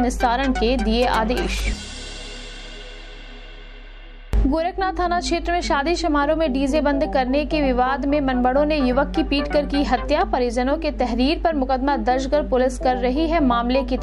निस्तारण के दिए आदेश गोरखनाथ थाना क्षेत्र में शादी समारोह में डीजे बंद करने के विवाद में मनबड़ों ने युवक की पीट कर की हत्या परिजनों के तहरीर पर मुकदमा दर्ज कर पुलिस कर रही है मामले की